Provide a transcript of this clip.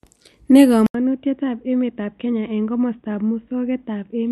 Nee kamanutietap emetap kenya eng' komostap musogetap